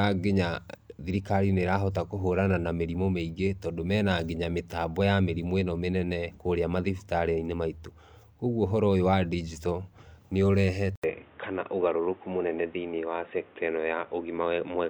nginya thirikari nĩ ĩrahota kũhũrana na mĩrimũ mĩingĩ tondũ mena nginya mĩtambo ya mĩrimũ ĩno mĩnene kũrĩa mathibitarĩ-inĩ maitũ. Kwoguo ũhoro ũyũ wa digital nĩ ũrehete kana ũgarũrũku mũnene thĩinĩ wa sector ĩno ya ũgima mwega